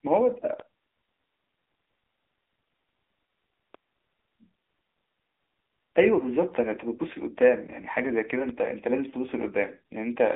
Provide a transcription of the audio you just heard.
ما هو ايوه بالظبط انا انت بتبص لقدام يعني حاجه زي كده انت انت لازم تبص لقدام يعني انت